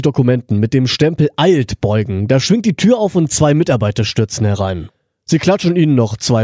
Dokumenten mit dem Stempel eilt beugen. Da schwingt die Tür auf und zwei Mitarbeiter stürzen herein. Sie klatschen Ihnen noch zwei